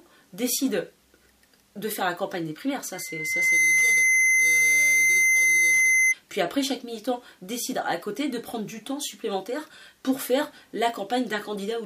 décide de faire la campagne des primaires, ça c'est le job euh, de notre organisation. Puis après chaque militant décide à côté de prendre du temps supplémentaire pour faire la campagne d'un candidat ou